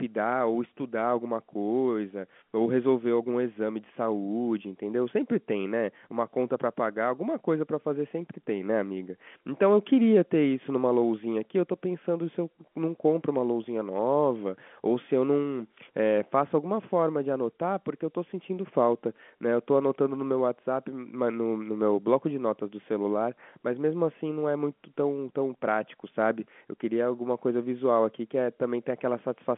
lapidar, ou estudar alguma coisa, ou resolver algum exame de saúde, entendeu? Sempre tem, né? Uma conta pra pagar, alguma coisa pra fazer sempre tem, né, amiga? Então eu queria ter isso numa lousinha aqui. Eu tô pensando se eu não compro uma lousinha nova, ou se eu não eh, faço alguma forma de anotar, porque eu tô sentindo falta, né? Eu tô anotando no meu WhatsApp, ma- no, no meu bloco de notas do celular. Mas mesmo assim não é muito tão, tão prático, sabe? Eu queria alguma coisa visual aqui que é, também tem aquela satisfação